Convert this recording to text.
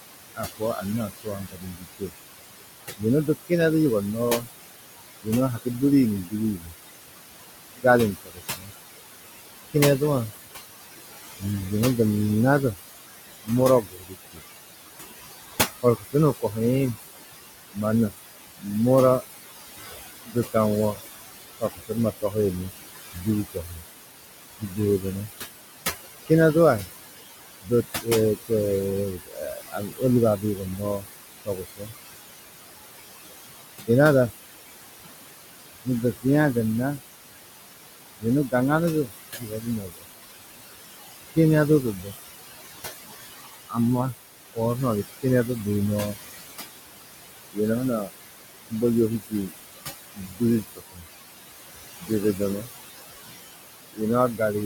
a koo anna-ã su ambadindî čûo. Yunu du kinedu yugonnoo, yunu-ã haki dûliyunu ni dûliyunú, gali ni togusú. Kinedu-ã yunu gunna du muro gubudi čî. Horkusu nuũ kohiĩ mannu muro du tawo horkusu numa tohi ni dûli tohi, bibidunú. Kinedu a ôlugo-ã du yugonnoo, togusú. Yina ada nû durtiã gunna, yunu gaŋanu du yibeduno yugó, kinedu du bes. Amma oor hunã du kinedu duyunoo, yunu hunã mbo yohî čîĩ dûli di tohi, bibidunú, yunu-ã